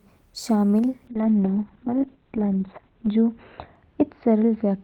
शामिल लानो मदद लान्च। जू इद सरल व्याख्या